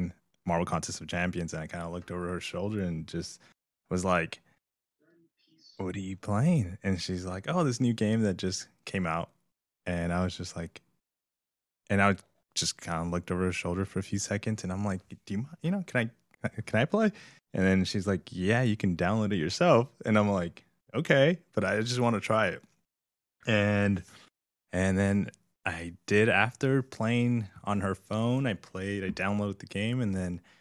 Marvel Contest of Champions, and I kind of looked over her shoulder and just was like, "What are you playing?" And she's like, "Oh, this new game that just came out." And I was just like, and I just kind of looked over her shoulder for a few seconds, and I'm like, "Do you, you know, can I, can I play?" And then she's like, Yeah, you can download it yourself. And I'm like, Okay, but I just want to try it. And and then I did after playing on her phone, I played, I downloaded the game and then